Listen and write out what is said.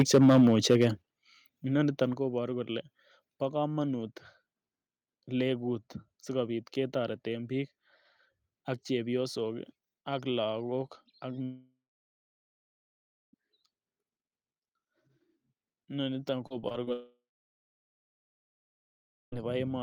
chemomuche gee, inoniton kobore kole bo komonut legut sikobit ketoreten bik ak chepyosok kii ak lokok ak cheseretosNoniton koboru nebo